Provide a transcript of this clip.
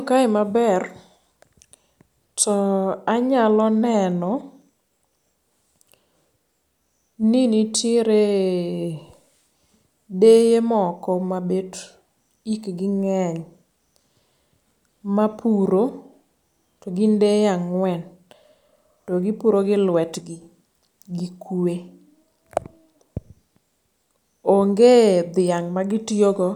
kae maber to anyalo neno ni nitiere deye moko mabet hik gi ng'eny mapuro to gin deye ang'wen to gipuro gi lwet gi gi kwe. Onge dhiang' magitiyo go.